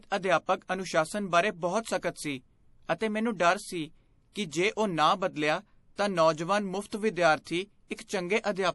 ਅਧਿਆਪਕ ਅਨੁਸ਼ਾਸਨ ਬਾਰੇ ਬਹੁਤ ਸਖਤ ਸੀ, ਅਤੇ ਮੈਨੂੰ ਡਰ ਸੀ ਕਿ ਜੇ ਉਹ ਨਾ ਬਦਲਿਆ ਤਾਂ ਨੌਜਵਾਨ ਮੁਫਤ ਵਿਦਿਆਰਥੀ ਇੱਕ ਚੰਗੇ ਅਧਿਆਪਕ